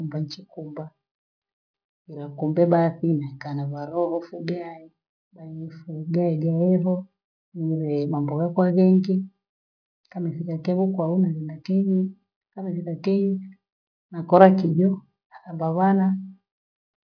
chikumba, ila kumbe bakuna nakaa na vareve, dea bani jeajaevyo, nuria mambo yakuwa bhengi, kanithila kai kwa umri lakini umribhokei, mwakorakibu ambawana,